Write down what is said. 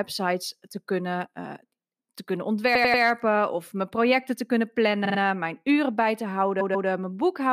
websites te kunnen, te kunnen ontwerpen of mijn projecten te kunnen plannen, mijn uren bij te houden, mijn boekhouding,